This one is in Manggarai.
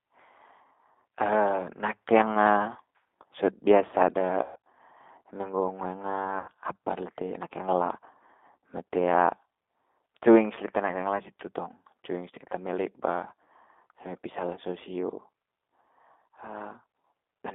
nakeng sot biasa'd de eme nggo ngoeng apa lite nakeng ela eme toe cuing's lite nakeng ela hitu tong, cuing's lite eta mai leba sampe pisa leso sio pande